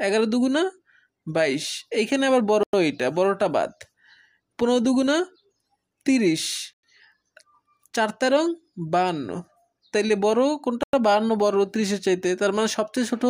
এগারো দুগুণা বাইশ এইখানে আবার বড় এইটা বড়টা বাদ পনেরো দুগুণা তিরিশ চার তেরো বাহান্ন তাইলে বড় কোনটা বাহান্ন বড় ত্রিশের চাইতে তার মানে সবচেয়ে ছোট